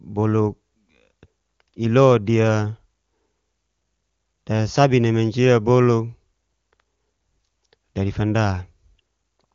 boluk ilodi disabi nai mancia bolu dadi fanda